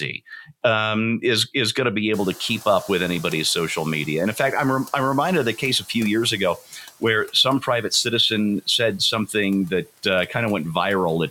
um, is is going to be able to keep up with anybody's social media. And in fact, I'm, re- I'm reminded of the case a few years ago where some private citizen said something that uh, kind of went viral